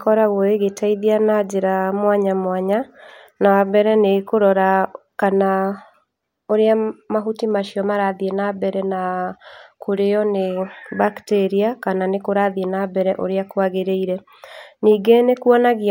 koragwo ĩgĩteithia na njĩra mwanya mwanya, na wambere nĩ kũrora kana ũrĩa mahuti macio marathiĩ na mbere na kũrĩo nĩ bacteria kana nĩkũrathiĩ nambere ũrĩa kwagĩrĩire. Ningĩ nĩ kuonagia